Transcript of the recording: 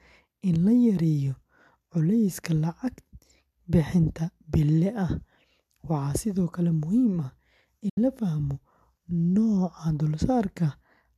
in la yareeyo culayska lacag bixinta bille ah. Waxaa sidoo kale muhiim ah la fahmo nooca dulsaarka